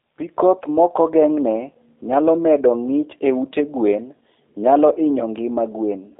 Pii koth mokogengne nyalo medo ngich e ute gwen, nyalo hinyo ngima gwen